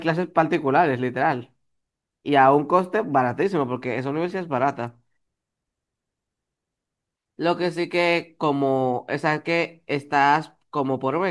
clases particulares, literal. Y a un coste baratísimo, porque esa universidad es barata. Lo que sí que, como, o sea, que estás como por